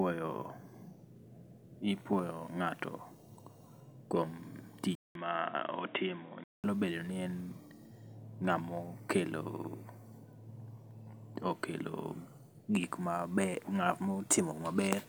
ipuoyo, ipuoyo ngato kuom tich motimo. Nyalo bedo ni en ngamo kelo, okelo gik mabeyo, ngama otimo maber